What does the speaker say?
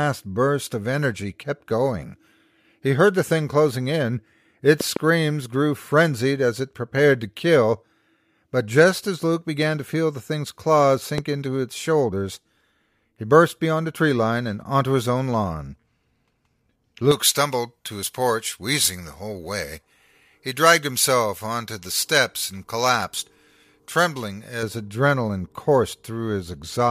last burst of energy, kept going. He heard the thing closing in its screams grew frenzied as it prepared to kill, but just as Luke began to feel the thing's claws sink into its shoulders, he burst beyond the tree line and onto his own lawn. Luke stumbled to his porch, wheezing the whole way. He dragged himself onto the steps and collapsed, trembling as adrenaline coursed through his exhausted